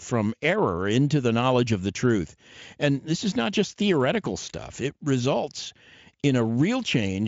from error into the knowledge of the truth. And this is not just theoretical stuff, it results in a real change